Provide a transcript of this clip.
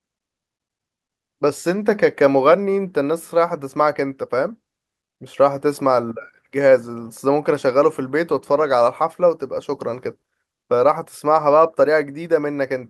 بس أنت ك... كمغني أنت الناس رايحة تسمعك أنت فاهم مش رايحة تسمع ال- الجهاز بس ده ممكن أشغله في البيت وأتفرج على الحفلة وتبقى شكرا كده فراح تسمعها بقى بطريقة جديدة منك